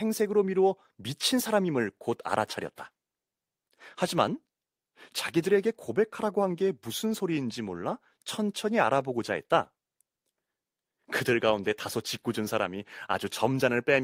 행색으로 미루어 미친 사람임을 곧 알아차렸다. 하지만 자기들에게 고백하라고 한 게 무슨 소리인지 몰라 천천히 알아보고자 했다. 그들 가운데 다소 짓궂은 사람이 아주 점잔을